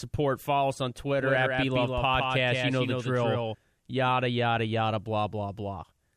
support. Follow us on Twitter at Love Podcast. You know the drill. Yada, yada, yada, blah, blah, blah.